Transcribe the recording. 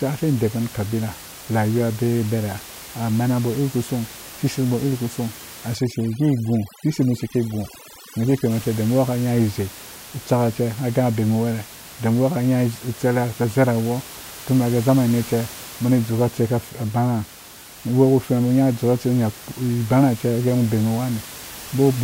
sakisi debumen kabila rhayuwa bi bɛrɛ a mena wihukuson sisei urhu kusong a sesei yiki gũ si sesei yiki gũ men si ghween men ce dake bɔɔ ka nya izei tsaka cɛ ngha gee ngha bemu wɛrɛ dem bɔɔ ka nya tsɛrɛ zezeragha tun ba gee zamani ce bo ni zuka a tsei ka barha nergwo ku firha ce nya ngha dzuka tsei ngho nya bãrhã nergwo ku furhã ce nya ngha dzuka tsei ngho nya bãrhã ce ngho gee bemu wan ba